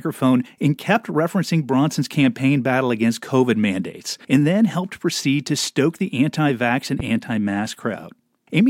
microphone and kept referencing Bronson's campaign battle against COVID mandates, and then helped proceed to stoke the anti vax and anti mask crowd. Amy